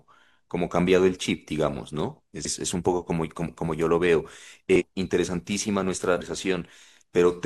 como cambiado el chip, digamos, ¿no? Es, es, es un poco como, como, como yo lo veo. interesantísima nuestra, conversación, pero